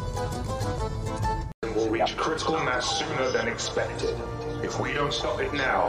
reach critical mass sooner than expected. If we don't stop it now,